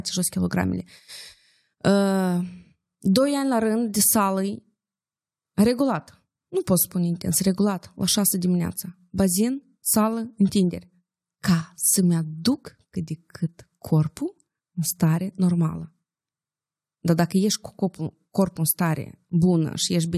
jos kilogramele. Uh, doi ani la rând de sală regulat. Nu pot spune intens, regulat, la șase dimineața. Bazin, sală, întinderi. Ca să-mi aduc cât de cât corpul în stare normală. Dar dacă ești cu copul, corpul în stare bună și ești bine